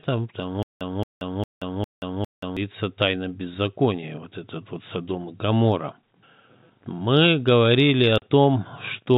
потому воцарится тайна беззакония, вот этот вот Содом и Гамора. Мы говорили о том, что